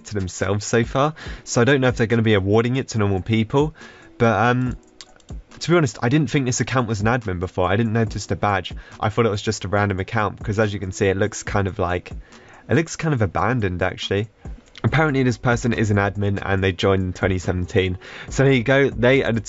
to themselves so far. So I don't know if they're gonna be awarding it to normal people, but um, to be honest, I didn't think this account was an admin before. I didn't notice the badge. I thought it was just a random account because as you can see, it looks kind of like, it looks kind of abandoned actually. Apparently this person is an admin and they joined in 2017. So there you go, they are the